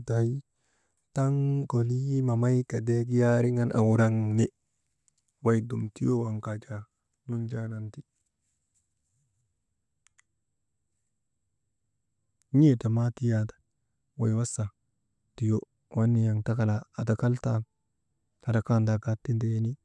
aday, taŋ kolii mamay ka deyk yaariŋan awuraŋni, wey dum tuyo waŋ kaa jaa nunjaanan ti, n̰eeta maa tiyanda, wey wasa tiyo waŋ nin̰aŋ takalaa adakaltan tandrakandaa kaa tindeeni.